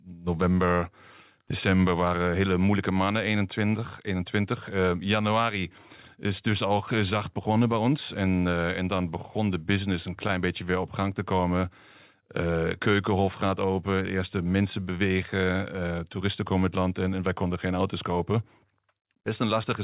november, december waren hele moeilijke maanden. 21, 21. Ehm, januari is dus al zacht begonnen bij ons. En, en dan begon de business een klein beetje weer op gang te komen. Eh, Keukenhof gaat open, eerste mensen bewegen, eh, toeristen komen het land in en wij konden geen auto's kopen. Best een lastige